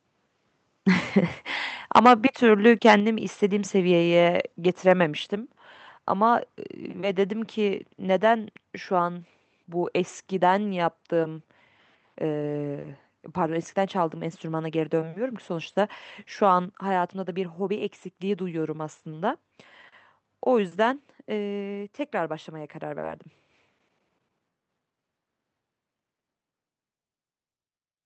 ama bir türlü kendimi istediğim seviyeye getirememiştim. Ama e, ve dedim ki neden şu an bu eskiden yaptığım Eee, pardon eskiden çaldığım enstrümana geri dönmüyorum ki sonuçta şu an hayatımda da bir hobi eksikliği duyuyorum aslında. O yüzden eee, tekrar başlamaya karar verdim.